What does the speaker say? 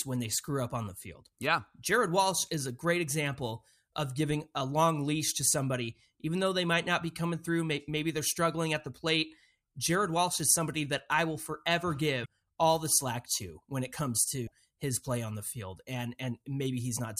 when they screw up on the field. Yeah. Jared Walsh is a great example of giving a long leash to somebody, even though they might not be coming through, maybe they're struggling at the plate. Jared Walsh is somebody that I will forever give all the slack to when it comes to his play on the field and and maybe he's not